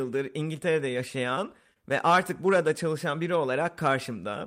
yıldır İngiltere'de yaşayan ve artık burada çalışan biri olarak karşımda.